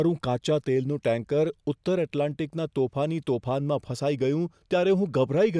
અમારું કાચા તેલનું ટેન્કર ઉત્તર એટલાન્ટિકના તોફાની તોફાનમાં ફસાઈ ગયું ત્યારે હું ગભરાઈ